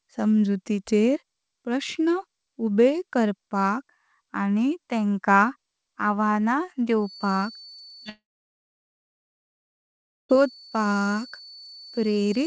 समजुतीचेर प्रश्न उबे करपाक आनी तेंका आव्हाण दिवपाक सोडपाक प्रेरित